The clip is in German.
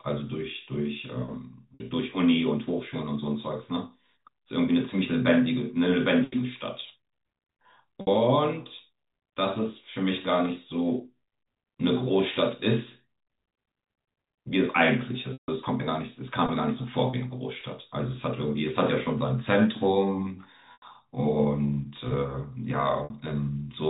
Also durch, durch, ähm, durch Uni und Hochschulen und so ein Zeugs, ne? Ist irgendwie eine ziemlich lebendige, eine lebendige Stadt. Und dass es für mich gar nicht so eine Großstadt ist wie es eigentlich ist. Also es kommt mir gar nicht, es kam mir gar nicht so vor wie eine Großstadt. Also es hat irgendwie, es hat ja schon sein Zentrum und äh, ja, ähm, so